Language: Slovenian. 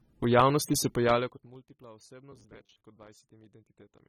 V javnosti se pojavlja kot multipla osebnost z več kot dvajsetimi identitetami.